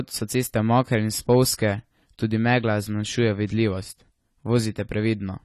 so ceste mokre in spolzke, tudi megla zmanjšuje vidljivost, vozite previdno!